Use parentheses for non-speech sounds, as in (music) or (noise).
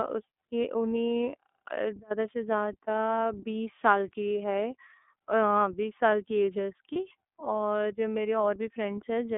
انہوں زیادہ سے زیادہ بیس سال کی ہے، (hesitation) بیس سال کی ایج ہے اس کی۔ میرے اور بھی فرینڈز ہیں،